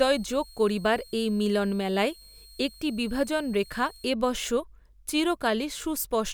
যোগ করিবার এই মিলনমেলায় একটি বিভাজনরেখা এবশ্য, চিরকালই সুস্পষ্ট